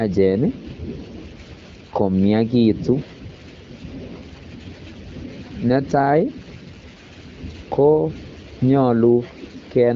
cheyaachen komiakitu. Netai konyolu